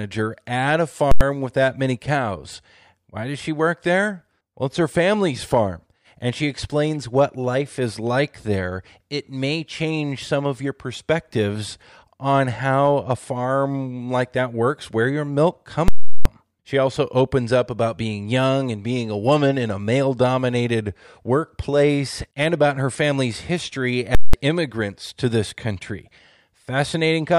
manager at a farm with that many cows. Why does she work there? Well, it's her family's farm and she explains what life is like there. It may change some of your perspectives on how a farm like that works, where your milk comes from. She also opens up about being young and being a woman in a male dominated workplace and about her family's history as immigrants to this country. Fascinating